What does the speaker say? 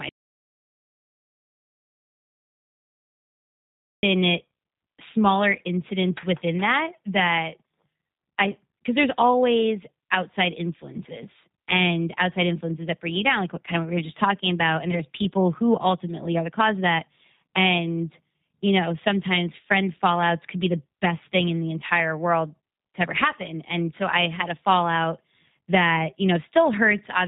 been smaller incidents within that that I, because there's always outside influences and outside influences that bring you down, like what kind of we were just talking about. And there's people who ultimately are the cause of that. And, you know, sometimes friend fallouts could be the best thing in the entire world to ever happen. And so I had a fallout that, you know, still hurts,